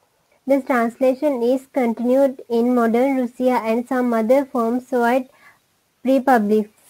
The tradition is continued in modern Russia and some other former Soviet Republics.